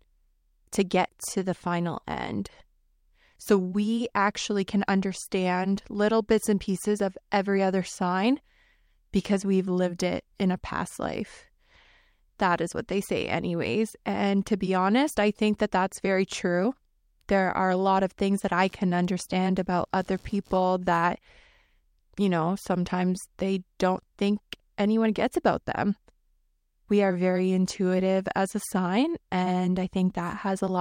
to get to the final end. So we actually can understand little bits and pieces of every other sign because we've lived it in a past life. That is what they say, anyways. And to be honest, I think that that's very true there are a lot of things that I can understand about other people that, you know, sometimes they don't think anyone gets about them. We are very intuitive as a sign, and I think that has a lot